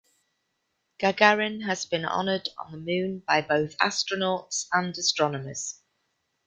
Gagarin has been honored on the Moon by both astronauts and astronomers.